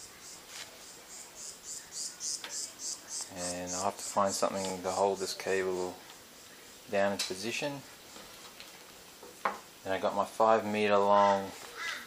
And I'll have to find something to hold this cable down in position. And I got my 5 meter long